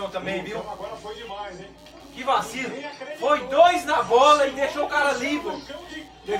também, viu? Agora foi demais, hein? Que vacilo. Foi dois na bola e deixou o cara livre. Deixou